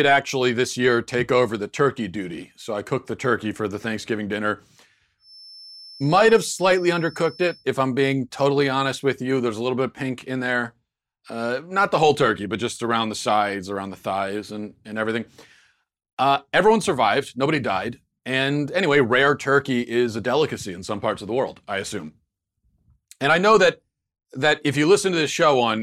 actually this year take over the turkey duty. So I cooked the turkey for the Thanksgiving dinner. Might have slightly undercooked it, if I'm being totally honest with you. There's a little bit of pink in there. Uh, not the whole turkey, but just around the sides, around the thighs, and, and everything. Uh, everyone survived, nobody died. And anyway, rare turkey is a delicacy in some parts of the world, I assume. And I know that that if you listen to this show on